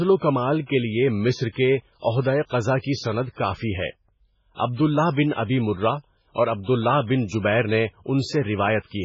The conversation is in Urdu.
و کمال کے لیے مصر کے عہدۂ قضا کی سند کافی ہے۔ عبد اللہ بن اَبِی مُرّہ اورعبد اللہ بن جُبیر نے ان سے روایت کی